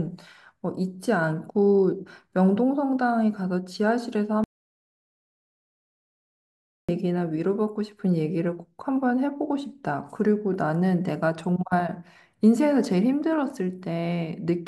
어, 잊지 않고 명동성당에 가서 지하실에서 얘기나 위로받고 싶은 얘기를 꼭 한번 해보고 싶다. 그리고 나는 내가 정말 인생에서 제일 힘들었을 때 느낀